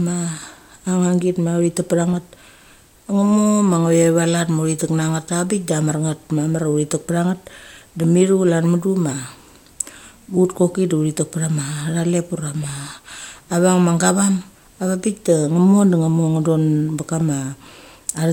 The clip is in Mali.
cham git ma uthi tek pechanget. Ngmoma ngve valet ma uthi tek necha nget abik da a mar nget mamar a authi tek pecha nget de mithu chlan mudu ma, ut koki du uthi tek pecha ma thalep ura a veng ma gavam a veing bik de ngmon de ngmo ndgon pekam athe